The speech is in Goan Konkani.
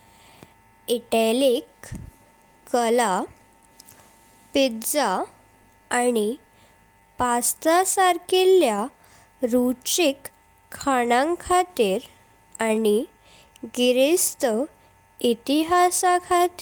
इटलीक काळा, पिझ्झा, आनी पास्ता सारकिल्ल्या रुचिक खाणा खातीर आनी गिरेस्थ इतिहासाक खातीर